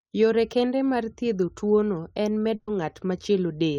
Yore kende mar thiedho tuwono en medo ng'at machielo del.